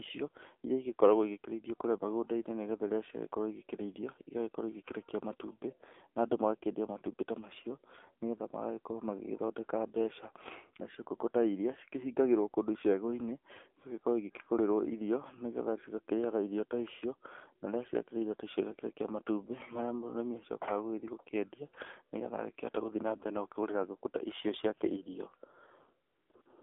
icio iria igĩkoragwo igĩkĩrĩithio kũrĩa mĩgũnda-inĩ nĩgetha rĩrĩa ciagĩkorwo igĩkĩrĩithio, igagĩkorwo igĩkĩrekia matumbĩ na andũ magakĩendia matumbĩ ta macio, nĩgetha magagĩkorwo magĩthondeka mbeca, nacio ngũkũ ta iria, cikĩhingagĩrwo kũndũ icegũ-inĩ, igagĩkorwo ikĩgũrĩrwo irio nĩgetha cigakĩrĩaga irio ta icio na rĩrĩa ciakĩrĩa irio ta icio igakĩrekia matumbĩ, marĩa mũrĩmi acokaga gũgĩthiĩ gũkĩendia nĩgetha akĩhote gũthiĩ na mbere na gũkĩgũrĩra ngũkũ ta icio ciake irio.